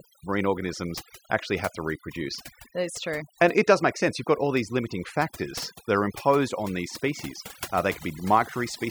marine organisms actually have to reproduce. It's true. And it does make sense. You've got all these limiting factors that are imposed on these species. Uh, they could be migratory